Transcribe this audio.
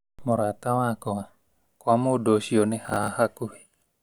Mũrata wakwa, kwa mũndũ ũcio nĩ haha hakuhĩ